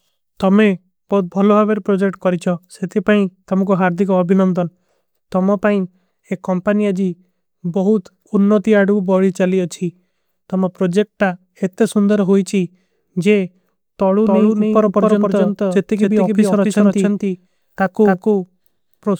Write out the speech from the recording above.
ତମେଂ ବହୁତ ଭଲୋ ହାଵେର ପ୍ରୋଜେକ୍ଟ କରୀଚୋ ସେତି ପାଇଂ ତମକୋ ହାର୍ଡିକ। ଅଭିନଂଦନ ତମା ପାଇଂ ଏକ କମପାଣୀ ଅଜୀ ବହୁତ ଉନ୍ଣତୀ ଆଡୂ। ବଢୀ ଚଲୀ ଅଚ୍ଛୀ ତମା ପ୍ରୋଜେକ୍ଟ ତା ଇତ୍ତେ ସୁନ୍ଦର ହୋଈଚୀ ଜେ ତଲୂ। ନହୀଂ ଉପର ପର ଜଂତ ଚିତ୍ତେ କେ ବୀ ଅଫିସର ଅଚ୍ଛଂତୀ ତାକୋ।